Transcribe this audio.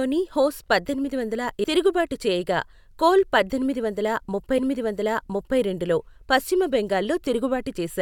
Hose పద్దెనిమిది వందల తిరుగుబాటు చేయగా, కోల్ పద్దెనిమిది వందల ముప్పై రెండులో పశ్చిమ బెంగాల్లో తిరుగుబాటు చేశారు.